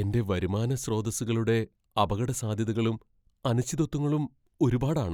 എന്റെ വരുമാന സ്രോതസ്സുകളുടെ അപകടസാധ്യതകളും, അനിശ്ചിതത്വങ്ങളും ഒരുപാടാണ്.